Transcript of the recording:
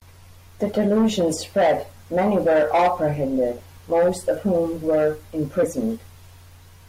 The delusion spread, many were apprehended, most of whom were imprisoned.